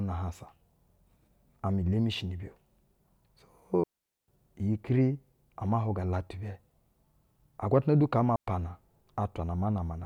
na-ahaŋsa amɛ nlemi shi ni-ibɛ o. Nu gana iyi kiri ama hwuga latu ibɛ. Agwatana du kaa ma mpana atwa na ama nama na